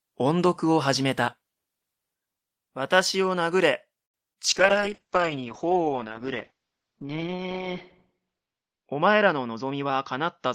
音読を始めた。私を殴れ。力いっぱいに頬を殴れ。ねえ。お前らの望みは叶った